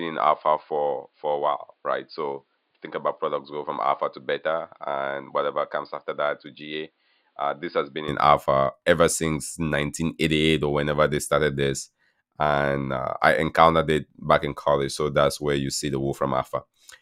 in alpha for for a while, right? So think about products go from alpha to beta and whatever comes after that to GA. Uh, this has been in alpha ever since 1988 or whenever they started this. And uh, I encountered it back in college. So that's where you see the Wolfram Alpha.